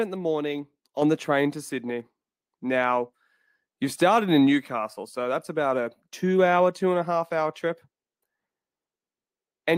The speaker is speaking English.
the morning on the train to Sydney. Now, you have started in Newcastle, so that's about a two hour, two and a half hour trip. And